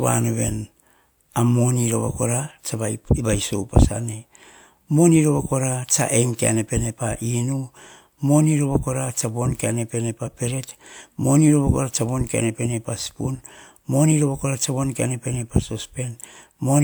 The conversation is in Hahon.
voa nuveni a moni rova kora tsa va iso upas ane. Moni rava kora tsa en ka ene pene pa inu. Moni rova kora, tsa von kaene pene pa peret. Moni rova kora tsa von kaene pene pa spon, moni rova kora tsa von kae ne pene pa saspen, moni